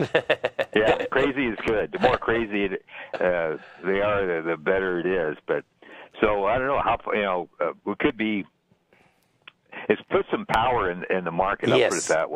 yeah, crazy is good. The more crazy it, uh, they are, the, the better it is. But so I don't know how you know uh, we could be. It's put some power in in the market. Yes. I'll put it that